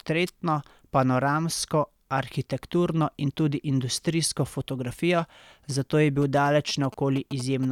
portretno, panoramsko, arhitekturno in tudi industrijsko fotografijo, zato je bil daleč naokoli izjemno